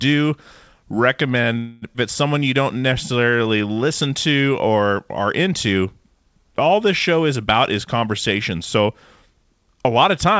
do recommend it's someone you don't necessarily listen to or are into. All this show is about is conversation. So a lot of